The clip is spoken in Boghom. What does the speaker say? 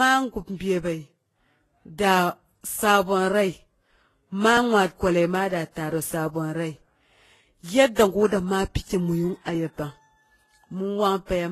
gub byebbəi da sabon raiyu, ma waar kwale ma da taro sabon rai yadda ga dama piki muyung ayepang, min wanpəiyi